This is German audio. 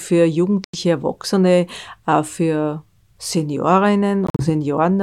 für jugendliche Erwachsene, auch für Seniorinnen und Senioren.